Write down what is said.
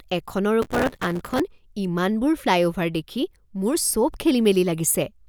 এখনৰ ওপৰত আনখন ইমানবোৰ ফ্লাইঅ'ভাৰ দেখি মোৰ চব খেলিমেলি লাগিছে।